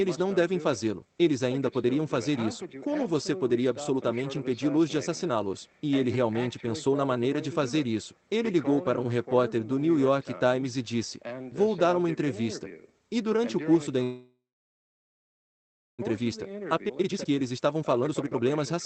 Eles não devem fazê-lo. Eles ainda poderiam fazer isso. Como você poderia absolutamente impedi-los de assassiná-los? E ele realmente pensou na maneira de fazer isso. Ele ligou para um repórter do New York Times e disse: Vou dar uma entrevista. E durante o curso da entrevista, apenas ele disse que eles estavam falando sobre problemas